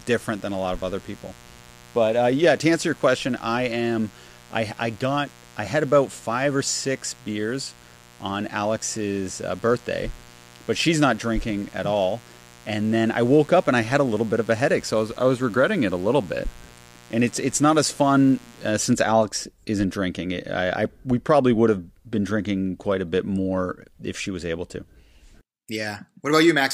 different than a lot of other people. But uh, yeah, to answer your question, I am. I I got. I had about five or six beers on Alex's uh, birthday, but she's not drinking at all. And then I woke up and I had a little bit of a headache, so I was I was regretting it a little bit and it's it's not as fun uh, since Alex isn't drinking. I, I, we probably would have been drinking quite a bit more if she was able to. Yeah. What about you, Maxie?